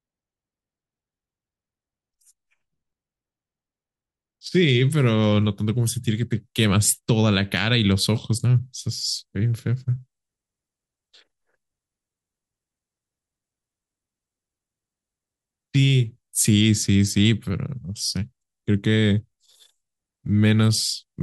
Sí, pero no tanto como sentir que te quemas toda la cara y los ojos, ¿no? Eso es bien feo, feo. Sí, sí, sí, sí, pero no sé. Creo que menos,